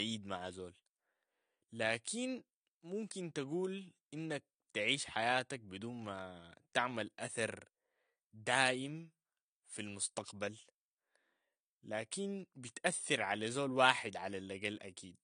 بعيد مع زول، لكن ممكن تقول انك تعيش حياتك بدون ما تعمل اثر دائم في المستقبل، لكن بتأثر على زول واحد على الاقل اكيد.